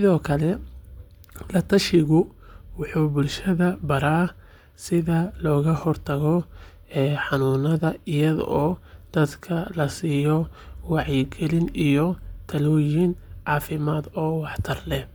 kale, la-tashigu wuxuu bulshada baraa sida looga hortago xanuunada iyadoo dadka la siiyo wacyigelin iyo talooyin caafimaad oo waxtar leh.